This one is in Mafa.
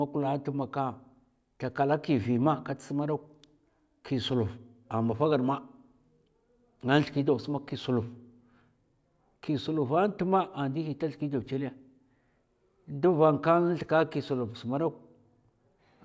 kulla nt'maka ta kala ki vi ma kats madok ki sluv a mafa gad ma, nga zlki daw smak ki sluv, ki sluv nt'ma a ndihi ta zlki daw talè, nd vanka zlki ki sluv sdok